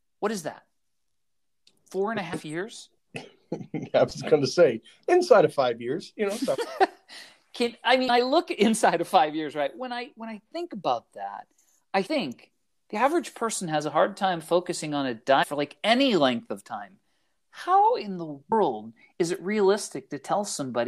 what is that? Four and a half years? I was going to say inside of five years, you know. So. can I mean I look inside of five years, right? When I when I think about that, I think the average person has a hard time focusing on a diet for like any length of time. How in the world is it realistic to tell somebody,